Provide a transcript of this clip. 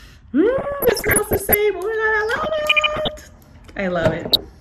Mmm, it smells the same. Oh my god, I love it. I love it.